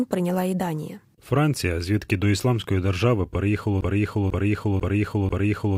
прийняла і Данія. Франція, звідки до Ісламської держави переїхало